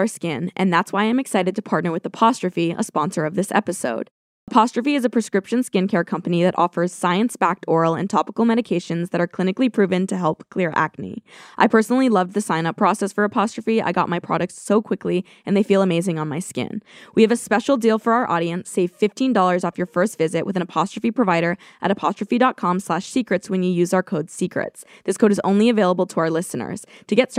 our skin, and that's why I'm excited to partner with Apostrophe, a sponsor of this episode. Apostrophe is a prescription skincare company that offers science backed oral and topical medications that are clinically proven to help clear acne. I personally loved the sign up process for Apostrophe. I got my products so quickly, and they feel amazing on my skin. We have a special deal for our audience save $15 off your first visit with an Apostrophe provider at apostrophe.com slash secrets when you use our code secrets. This code is only available to our listeners. To get